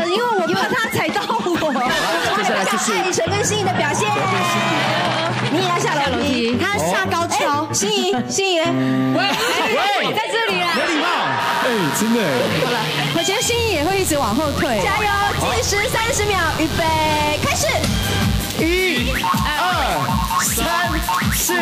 因为我怕他踩到我，我们是要看以晨跟心怡的表现。你也要下楼梯，他下高跷，心怡，心怡，喂，喂，在这里啊，有礼貌，哎，真的。好了，我觉得心怡也会一直往后退，加油，计时三十秒，预备，开始，一、二、三、四、